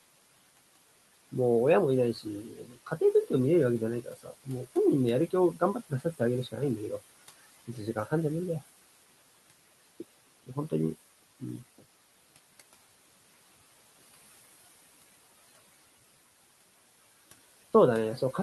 もう親もいないし、家庭環境見れるわけじゃないからさ、もう本人のやる気を頑張って出させてあげるしかないんだけど、1時間半じゃ無理だよ。もう本当に。うん。そうだね。そう、家